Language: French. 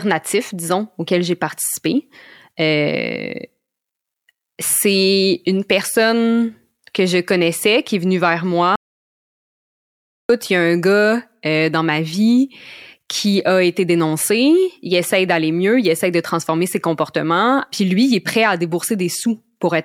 alternatif, disons, auquel j'ai participé. Euh, c'est une personne que je connaissais qui est venue vers moi Écoute, il y a un gars euh, dans ma vie qui a été dénoncé, il essaye d'aller mieux, il essaye de transformer ses comportements, puis lui, il est prêt à débourser des sous pour être